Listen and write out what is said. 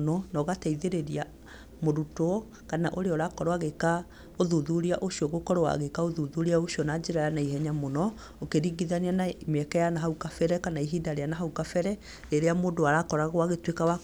mũno na ũgateithĩrĩria mũrutwo, kana ũrĩa ũrakorwo agĩka ũthuthuria ũcio, gũkorwo agĩka ũthuthuria ũcio na njĩra ya naihenya mũno, ũkĩringithania na mĩaka ya na hau kabere, kana ihinda rĩa na hau kabere, rĩrĩa mũndũ arokargwo agĩtuĩka wa